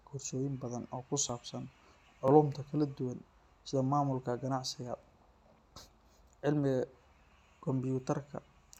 koorsooyin badan oo ku saabsan culuumta kala duwan sida maamulka ganacsiga, cilmiga kombiyuutarka,